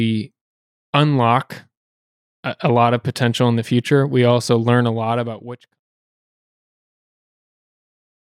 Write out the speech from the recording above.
we unlock a, a lot of potential in the future. We also learn a lot about which combinations don't work. That's just as important